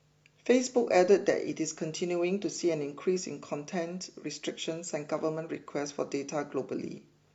Facebook added that it is continuing to see an increase in content restrictions and government requests for data globally